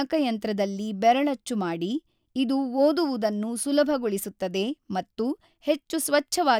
ಗಣಕಯಂತ್ರದಲ್ಲಿ ಬೆರಳಚ್ಚು ಮಾಡಿ, ಇದು ಓದುವುದನ್ನು ಸುಲಭಗೊಳಿಸುತ್ತದೆ ಮತ್ತು ಹೆಚ್ಚು ಸ್ವಚ್ಛವಾಗಿ